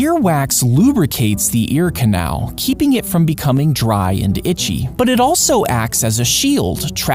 earwax lubricates the ear canal, keeping it from becoming dry and itchy. But it also acts as a shield,